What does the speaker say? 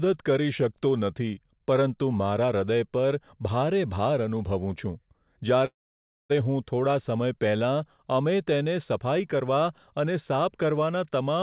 મદદ કરી શકતો નથી પરંતુ મારા હૃદય પર ભારે ભાર અનુભવું છું, જ્યારે હું થોડા સમય પહેલા અમે તેને સફાઈ કરવા અને સાફ કરવાના તમામ